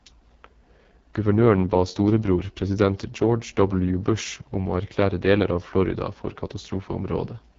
Guvernøren ba storebror, president George W. Bush, om å erklære deler av Florida for katastrofeområde.